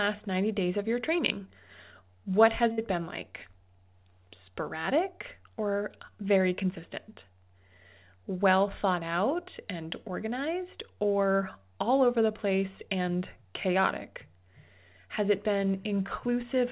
last 90 days of your training. What has it been like? Sporadic or very consistent? Well thought out and organized or all over the place and chaotic? Has it been inclusive of